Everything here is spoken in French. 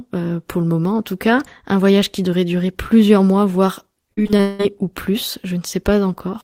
euh, pour le moment en tout cas. Un voyage qui devrait durer plusieurs mois, voire une année ou plus, je ne sais pas encore.